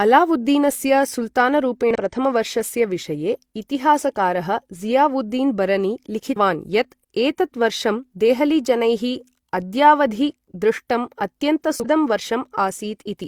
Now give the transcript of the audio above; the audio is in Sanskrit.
अलावुुद्दीनस्य सुल्तानरूपेण प्रथमवर्षस्य विषये, इतिहासकारः ज़ियावुद्दीन् बरनी लिखितवान् यत् एतत् वर्षं देहलीजनैः अद्यावधि दृष्टं अत्यन्तसुखदं वर्षम् आसीत् इति।